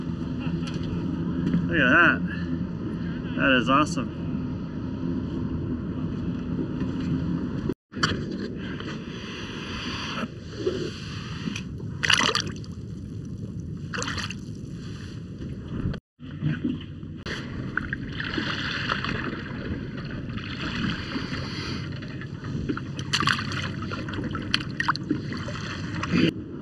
Look at that. That is awesome.